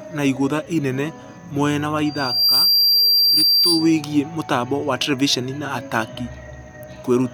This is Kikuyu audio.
na igũtha inene mwena wa ithaka ritũwĩgie mũtambo wa terevisoni na ataki kwĩruta.